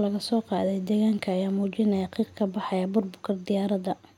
laga soo qaaday deegaanka ayaa muujinaya qiiq ka baxaya burburka diyaaradda.